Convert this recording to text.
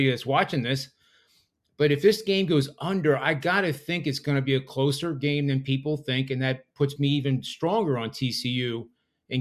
that's watching this but if this game goes under i gotta think it's going to be a closer game than people think and that puts me even stronger on tcu in